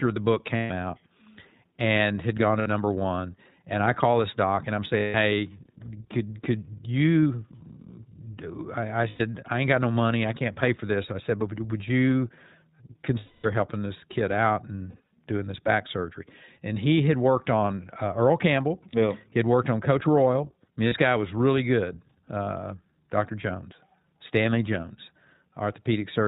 the book came out and had gone number one. And I call this doc and I'm saying, hey, could could you? Do, I, I said I ain't got no money. I can't pay for this. I said, but would, would you consider helping this kid out and doing this back surgery? And he had worked on uh, Earl Campbell. Yeah. He had worked on Coach Royal. I mean, this guy was really good. Uh, Dr. Jones, Stanley Jones, orthopedic